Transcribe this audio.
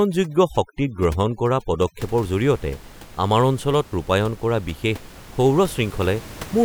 শক্তিত গ্ৰহণ কৰা পদক্ষেপৰ জৰিয়তে আমাৰ অঞ্চলত ৰূপায়ণ কৰা বিশাল সৌৰ শৃংখলে